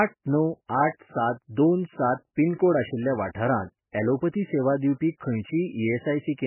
आठ णव आठ सात दोन सात पिनकोड आशिल्ल्या वाठारांत, ॲलोपथी सेवा दिवपी खंयचींय ईएसआयसी